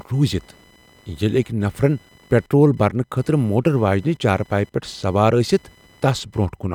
رُوزِتھ ییٚلہ أکۍ نفرن پٹرول برنہٕ خٲطرٕ موٹر واجنِہ چارپایِہ پیٹھ سوار ٲسِتھ تس برونٹھ کُن